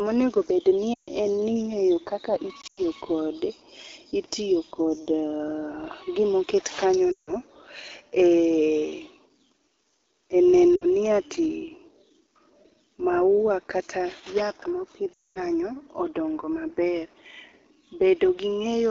monegobednie en ni ng'eyo kaka itiyo kod, itiyo kod gimoket kanyono e neno ni ati, maua kata yath mopidh kanyo odongo maber. Bedo gi ng'eyo